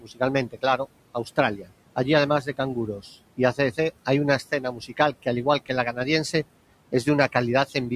musicalmente claro, Australia. Allí además de canguros y ACDC hay una escena musical que al igual que la canadiense es de una calidad